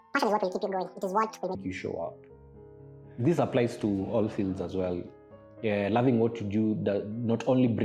Passion is what will keep you going, it is what will make you show up. This applies to all fields as well. loving what you do that not only